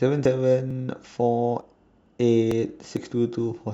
seven seven four eight six two two four